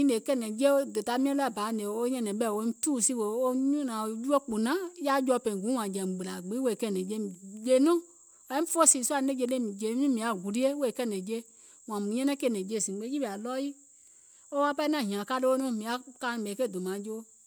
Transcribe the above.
nyìnìè kèè nɛ̀ŋje dèda miɔ̀ŋ ɗɔɔ bȧ woim tùù sìwè woo yèwȧ wo nyùnȧŋ juò kpùnaŋ wo nyùnȧŋ jɔ̀ɔ̀ pȧìŋ guùŋ wȧȧŋ jɛ̀ìùm gbìlȧ gbiŋ wèè kèè nɛ̀ŋje, jè nɔŋ, ȧŋ yȧìm fòòsì sùȧ nɛ̀nje lii mìŋ jèe nìŋ mìŋ yaȧ gulie wèè kèè nɛ̀ŋje, wȧȧŋ mùŋ nyɛnɛŋ kèè nɛ̀ŋje zimgbe, yìwìȧ ɗɔɔ yii wo wa pɛɛ naȧŋ hìȧŋ kaleuŋ nɔɔ̀ŋ mìŋ yaȧ kȧȧmè ke dòmaŋ joo,